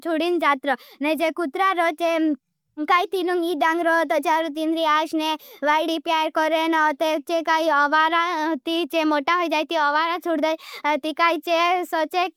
छूड़ीन जात रो ने जे कुट्रा रो चे। काई तीनों इदेंग रो तो चार तींड्री आशने वाईडी प्यार करें। ने अते चे काई अवारा थी चे मोटा हो जाए। ती अवारा छूड़े ती काई चे। सोचे